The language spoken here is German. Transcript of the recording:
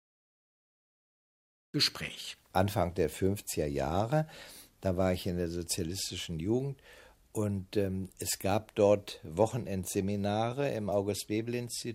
Gespräch. Anfang der 50er Jahre, da war ich in der sozialistischen Jugend und ähm, es gab dort Wochenendseminare im August-Bebel-Institut.